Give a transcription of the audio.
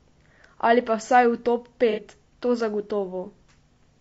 Ali pa vsaj v top pet, to zagotovo.